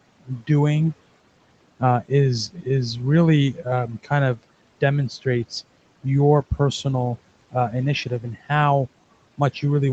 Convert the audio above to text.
doing uh, is is really um, kind of demonstrates your personal uh, initiative and how much you really